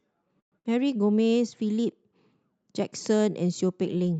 Mary Gomes Philip Jackson and Seow Peck Leng